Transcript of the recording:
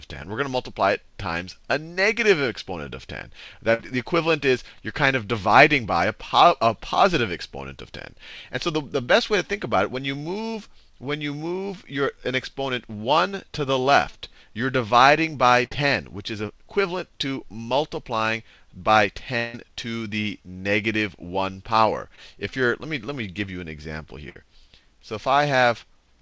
of 10. We're going to multiply it times a negative exponent of 10. That the equivalent is you're kind of dividing by a, po a positive exponent of 10. And so the, the best way to think about it, when you move when you move your an exponent 1 to the left, you're dividing by 10, which is equivalent to multiplying by 10 to the negative 1 power. If you're, let me, let me give you an example here. So if I have